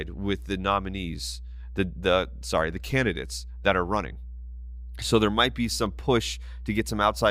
with the nominees, the the sorry, the candidates that are running. So there might be some push to get some outside